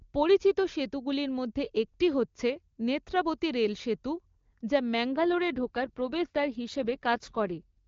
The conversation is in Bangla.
পরিচিত সেতুগুলির মধ্যে একটি হচ্ছে নেত্রাবতী রেলসেতু যা ম্যাঙ্গালোরে ঢোকার প্রবেশদ্বার হিসাবে কাজ করে।